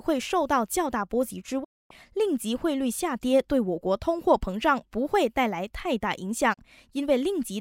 会受到较大波及之令即汇率下跌对我国通货膨胀不会带来太大影响，因为令即